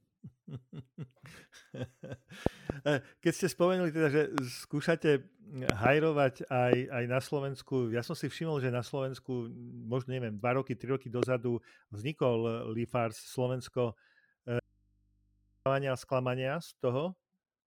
E, keď ste spomenuli teda, že skúšate hajrovať aj, aj na Slovensku, ja som si všimol, že na Slovensku, možno neviem, dva roky, tri roky dozadu vznikol Lifars Slovensko. E, očakávania a sklamania z toho?